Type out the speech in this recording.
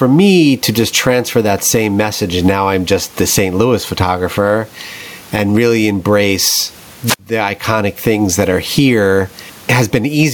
me to just transfer that same message, and now I'm just the St. Louis photographer and really embrace the iconic things that are here has been easier